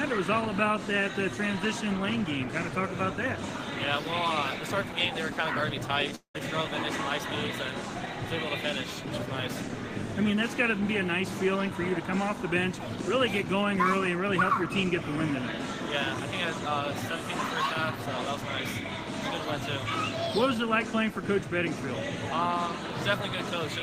it was all about that uh, transition lane game. Kind of talk about that. Yeah, well, uh, to start the game, they were kind of guarding me tight, drove into some nice moves and was able to finish, which was nice. I mean, that's got to be a nice feeling for you to come off the bench, really get going early, and really help your team get the win tonight. Yeah, I think I was uh, 17 in the first half, so that was nice. It's a good win, too. What was it like playing for Coach Bedingfield? Um, definitely a good coach. It